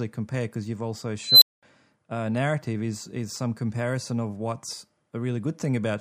compare because you've also a uh, narrative is is some comparison of what's a really good thing about